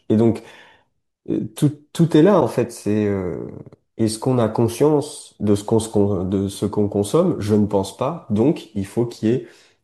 Et donc euh, tout, tout est là en fait. C'est euh, est-ce qu'on a conscience de ce qu'on se con- de ce qu'on consomme? Je ne pense pas. Donc il faut qu'il y ait